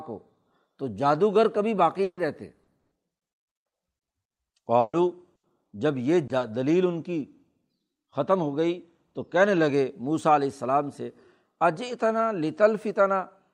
کو تو جادوگر کبھی باقی نہیں رہتے قالو جب یہ دلیل ان کی ختم ہو گئی تو کہنے لگے موسا علیہ السلام سے اج اتنا فتنا